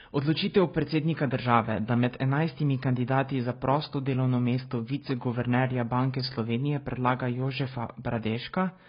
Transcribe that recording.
Odločitev predsednika države, da med enajstimi kandidati za prosto delovno mesto viceguvernerja Banke Slovenije predlaga Jožefa Bradeška,